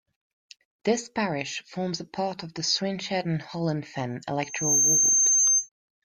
This parish forms part of the Swineshead and Holland Fen electoral ward.